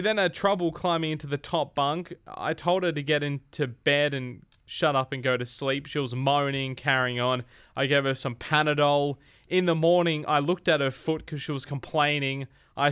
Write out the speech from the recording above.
then had trouble climbing into the top bunk. I told her to get into bed and shut up and go to sleep. She was moaning, carrying on. I gave her some Panadol. In the morning, I looked at her foot because she was complaining. I